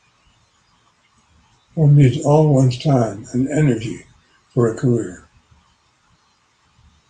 One needs all one's time and energy for a career.